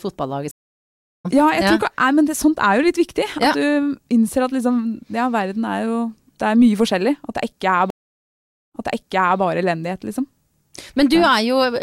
fotballaget sånn. Ja, jeg tror ja. nei, men det, sånt er jo litt viktig. At ja. du innser at liksom, ja, verden er jo Det er mye forskjellig. At det ikke er bare elendighet, liksom. Men du er jo